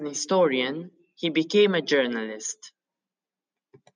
historian he became a journalist.